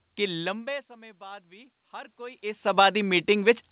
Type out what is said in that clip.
ਕਿ ਲੰਬੇ ਸਮੇਂ ਬਾਅਦ ਵੀ ਹਰ ਕੋਈ ਇਸ ਸਭਾ ਦੀ ਮੀਟਿੰਗ ਵਿੱਚ ਆਇਆ